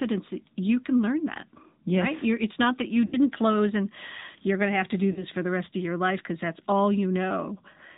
that you can learn that. Yes. Right? it's not that you didn't close and you're going to have to do this for the rest of your life because that's all you know.